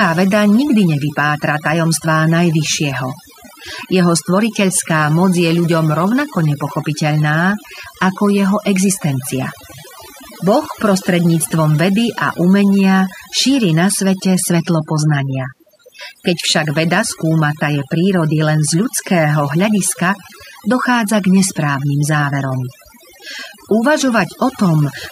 veda nikdy nevypátra tajomstvá najvyššieho. Jeho stvoriteľská moc je ľuďom rovnako nepochopiteľná ako jeho existencia. Boh prostredníctvom vedy a umenia šíri na svete svetlo poznania. Keď však veda skúma taje prírody len z ľudského hľadiska, dochádza k nesprávnym záverom. Uvažovať o tom,